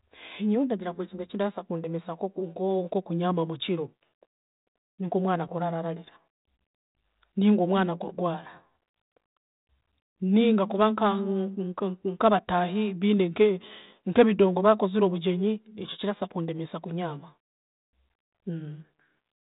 Nyowe ndagira ngw'ekintu ekiraasa kundemesa nko- nkokunyaama mukiro, ninkomwana kuraara ararira ninga omwana kurwara ninga kuba nka nka nkabataahi biine nke nkebidongo baakozire obugyenyi, ekyo kiraasa kundemesa kunyaama.